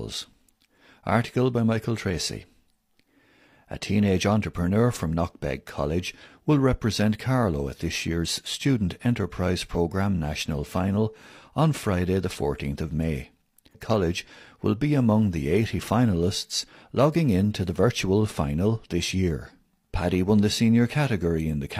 Article by Michael Tracy. A teenage entrepreneur from Knockbeg College will represent Carlow at this year's Student Enterprise Programme National Final on Friday, the 14th of May. College will be among the 80 finalists logging in to the virtual final this year. Paddy won the senior category in the